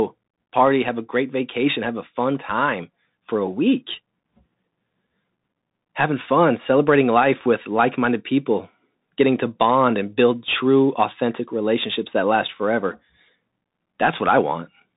party, have a great vacation, have a fun time for a week. Having fun, celebrating life with like minded people, getting to bond and build true, authentic relationships that last forever. That's what I want.